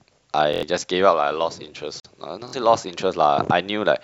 I just gave up lah lost interest no not say lost interest lah I knew like